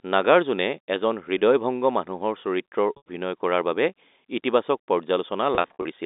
নাগাৰ্জুনে এজন হৃদয়ভংগ মানুহৰ চৰিত্ৰৰ অভিনয় কৰাৰ বাবে ইতিবাচক পৰ্যালোচনা লাভ কৰিছিল।